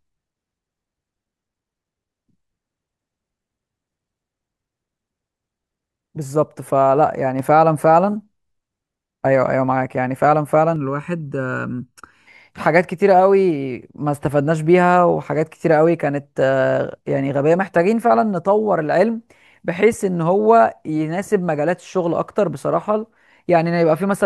بالظبط فلا يعني فعلا فعلا ايوه ايوه معاك يعني فعلا فعلا الواحد حاجات كتيرة قوي ما استفدناش بيها وحاجات كتيرة قوي كانت آه، يعني غبية محتاجين فعلا نطور العلم بحيث ان هو يناسب مجالات الشغل اكتر بصراحة يعني ان يبقى في مثلا